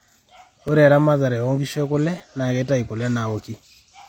ore eamatare oo nkishu ekula na keitayu kule naaoki